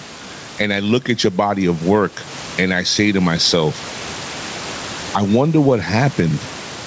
and I look at your body of work and I say to myself, I wonder what happened